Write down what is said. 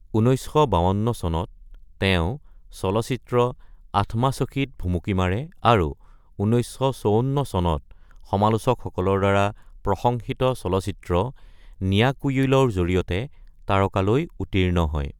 ১৯৫২ চনত তেওঁ চলচ্চিত্ৰ আথমাসখীত ভুমুকি মাৰে আৰু ১৯৫৪ চনত সমালোচকসকলৰ দ্বাৰা প্ৰশংসিত চলচ্চিত্ৰ নীলাকুয়িলৰ জৰিয়তে তাৰকালৈ উত্তীৰ্ণ হয়।